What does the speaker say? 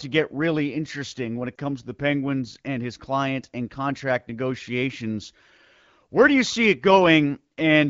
to get really interesting when it comes to the Penguins and his client and contract negotiations. Where do you see it going? And